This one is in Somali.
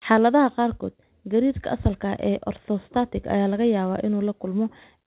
Xaaladaha qaarkood, gariirka asalka ah ee orthostatic ayaa laga yaabaa inuu la kulmo